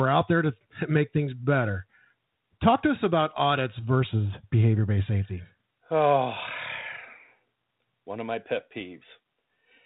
out there to make things better talk to us about audits versus behavior based safety oh one of my pet peeves